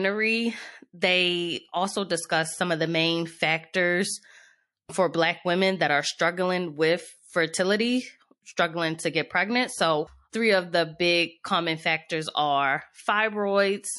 they also discuss some of the main factors for Black women that are struggling with fertility, struggling to get pregnant. So, three of the big common factors are fibroids,